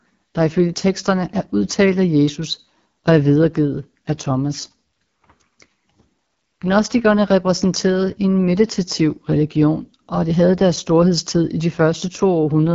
der ifølge teksterne er udtalt af Jesus og er videregivet af Thomas. Gnostikerne repræsenterede en meditativ religion, og det havde deres storhedstid i de første to århundrede